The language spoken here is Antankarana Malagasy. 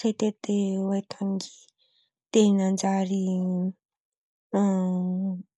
trete de nôtangy. De nanjary